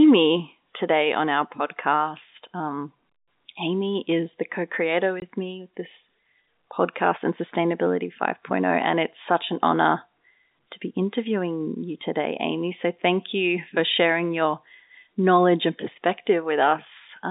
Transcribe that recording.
Amy today on our podcast. Um, Amy is the co creator with me with this podcast and Sustainability 5.0, and it's such an honor to be interviewing you today, Amy. So thank you for sharing your knowledge and perspective with us